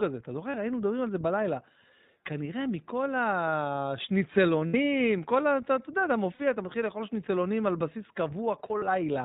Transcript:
הזה, אתה זוכר? היינו מדברים על זה בלילה. כנראה מכל השניצלונים, כל ה... אתה, אתה יודע, אתה מופיע, אתה מתחיל לאכול שניצלונים על בסיס קבוע כל לילה.